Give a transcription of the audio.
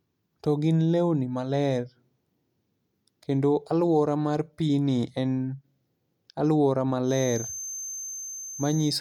to gin lewni maler, kendo alwora mar pini en alwora maler, manyiso